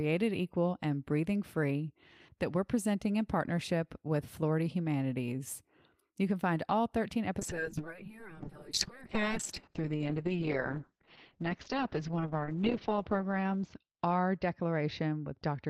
Created Equal and Breathing Free that we're presenting in partnership with Florida Humanities. You can find all 13 episodes right here on Village Squarecast through the end of the year. Next up is one of our new fall programs, Our Declaration with Dr.